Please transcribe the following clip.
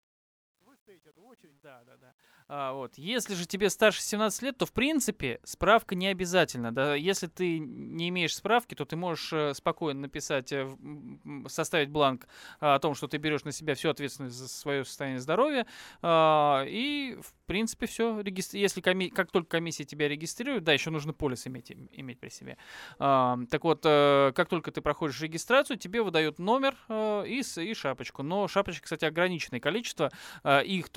найти сейчас. Вы стоите эту очередь. Да, да, да. А, вот. Если же тебе старше 16 лет, то в принципе справка не обязательно. Да? Если ты не имеешь справки, то ты можешь э, спокойно написать, э, составить бланк э, о том, что ты берешь на себя всю ответственность за свое состояние здоровья. И в принципе все. Если коми... как только комиссия тебя регистрирует, да, еще нужно полис иметь, иметь при себе. Так вот, как только ты проходишь регистрацию, тебе выдают номер и, и шапочку. Но шапочек, кстати, ограниченное количество. Их